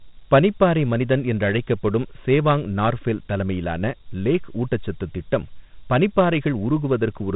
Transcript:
பனிப்பாறை மனிதன் என்றும் அழைக்கப்படும் சேவாங் நார்ஃபெல் தலைமையிலான லேஹ் ஊட்டச்சத்து திட்டம், பனிப்பாறைகள் உருகுவதற்கு ஒரு